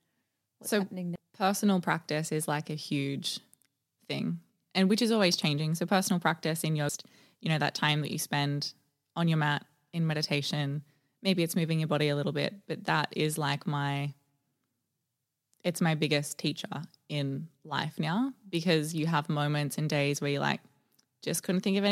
what's so happening Personal practice is like a huge thing, and which is always changing. So personal practice in yoga just you know that time that you spend on your mat in meditation. Maybe it's moving your body a little bit, but that is like my it's my biggest teacher in life now because you have moments and days where you're like just couldn't think of